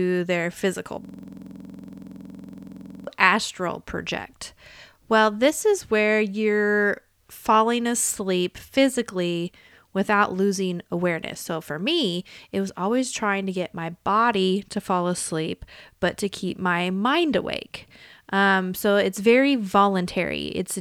to their physical astral project? Well, this is where you're falling asleep physically without losing awareness. So for me, it was always trying to get my body to fall asleep, but to keep my mind awake. Um, so it's very voluntary, it's